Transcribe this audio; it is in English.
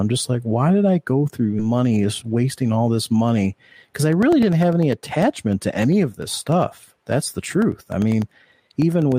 I'm just like, why did I go through money, is wasting all this money? Because I really didn't have any attachment to any of this stuff. That's the truth. I mean, even with